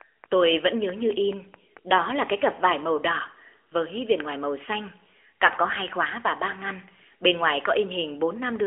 Tôi vẫn nhớ như in, đó là cái cặp vải màu đỏ với viền ngoài màu xanh, cặp có hai khóa và ba ngăn, bên ngoài có in hình bốn năm đứa